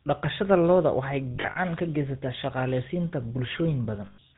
Dhaqashada lo'du waxay gacan ka geysataa shaqaaleysiinta bulshooyin badan.